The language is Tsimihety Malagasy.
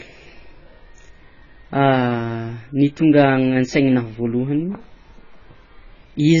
ny tonga any antsenina voalohany